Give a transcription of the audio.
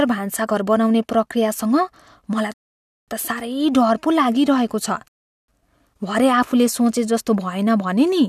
भान्साघर बनाउने प्रक्रियासँग मलाई त साह्रै डर पो लागिरहेको छ। भरे आफूले सोचेजस्तो भएन भने नि!